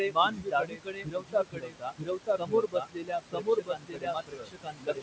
मान डावीकडेउजवीकडे फीरवताफीरवता, समोर बसलेल्या प्रेक्षकान कडे मात्र लक्ष